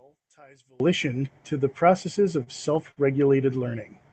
ties volition to the processes of self-regulated learning.